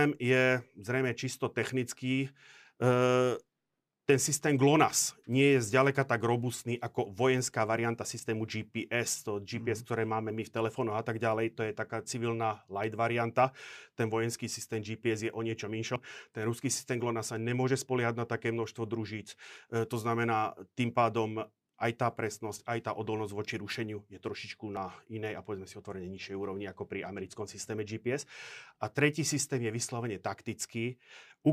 je zrejme čisto technický. E, Ehm, ten systém GLONASS nie je zďaleka tak robustný ako vojenská varianta systému GPS, to GPS, mhm. ktoré máme my v telefónoch a tak ďalej, to je taká civilná light varianta. Ten vojenský systém GPS je o niečom inšom. Ten ruský systém GLONASS sa nemôže spoliehať na také množstvo družíc. Ehm, to znamená, tým pádom aj tá presnosť, aj tá odolnosť voči rušeniu je trošičku na inej a povedzme si otvorene nižšej úrovni ako pri americkom systéme GPS. A tretí systém je vyslovene taktický.